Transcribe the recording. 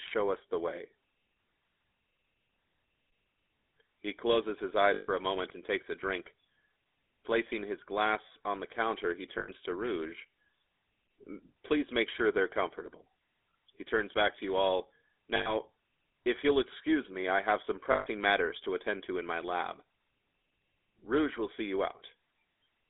show us the way. He closes his eyes for a moment and takes a drink. Placing his glass on the counter, he turns to Rouge. Please make sure they're comfortable. He turns back to you all. Now, if you'll excuse me, I have some pressing matters to attend to in my lab. Rouge will see you out.